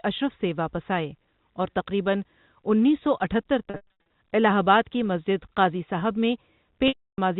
اشرف سے واپس آئے اور تقریبًا اُنیس سو اٹھتر تک الہ آباد کی مسجد قاضی صٓاحب میں پیش نمازی